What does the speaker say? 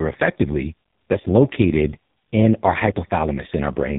effectively that's located in our hypothalamus in our brain,